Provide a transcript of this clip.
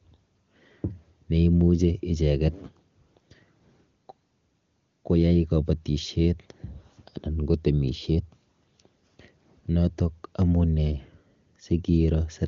neimuchi icheket koyai kabatishet anan ko temishet. Notok amune sikiiro